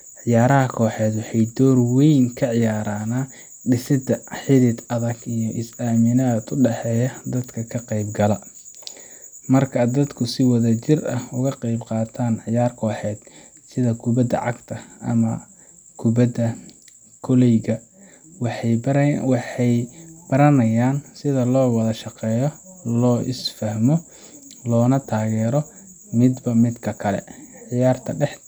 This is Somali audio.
Ciyaaraha kooxeed waxay door weyn ka ciyaaraan dhisidda xidhiidh adag iyo is aaminaad u dhaxaysa dadka ka qaybgalaya. Marka dadku si wadajir ah uga qayb qaataan ciyaar kooxeed, sida kubadda cagta ama kubadda kolayga, waxay baranayaan sida loo wada shaqeeyo, loo is fahmo, loona taageero midba midka kale. Ciyaarta dhexdeeda,